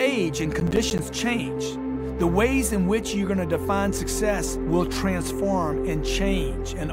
age and conditions change, the ways in which you're going to define success will transform and change and